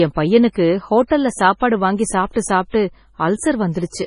என் பையனுக்கு ஹோட்டல்ல சாப்பாடு வாங்கி சாப்பிட்டு சாப்பிட்டு அல்சர் வந்துடுச்சு.